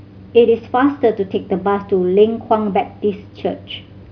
it is faster to take the bus to Leng Kwang Baptist Church